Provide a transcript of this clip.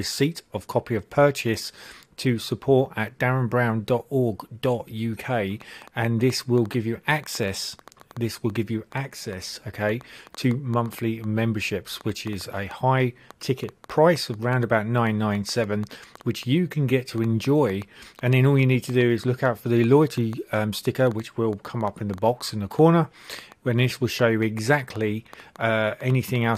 receipt of copy of purchase to support at darrenbrown.org.uk, and this will give you access this will give you access, okay, to monthly memberships, which is a high ticket price of around about 997 which you can get to enjoy and then all you need to do is look out for the loyalty um, sticker which will come up in the box in the corner and this will show you exactly uh, anything else